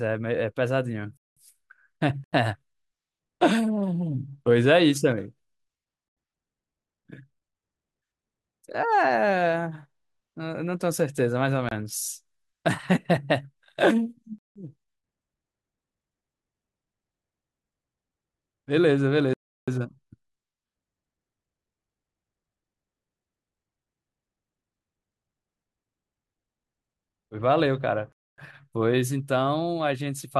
é, me- é pesadinho. Pois é isso, amigo. É, n- não tenho certeza, mais ou menos. Beleza, beleza. Valeu, cara. Pois então, a gente se fala